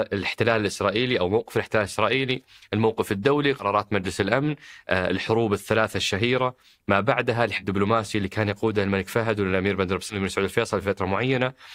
الإسرائيلي أو موقف الاحتلال الإسرائيلي الموقف الدولي قرارات مجلس الأمن آه، الحروب الثلاثة الشهيرة ما بعدها الحراك الدبلوماسي اللي كان يقوده الملك فهد والأمير بندر والأمير سعود الفيصل في فترة معينة